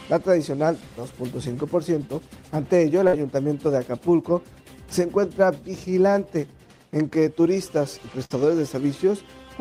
la tradicional 2.5%, ante ello el ayuntamiento de Acapulco se encuentra vigilante en que turistas y prestadores de servicios